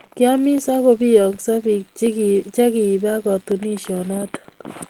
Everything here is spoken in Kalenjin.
Kiamis ako biongsoo biik chikibaa katuniesiet noto